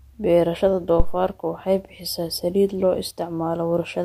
Beerashada doofaarku waxay bixisaa saliid loo isticmaalo warshadaha